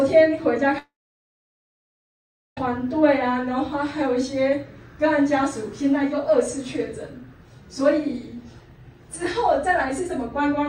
天回家看团队啊，然后还有一些个人家属现在又二次确诊，所以之后再来是什么观光